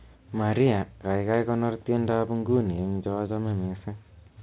Maria kaikai konor tiendoab nguni eng chochame mising'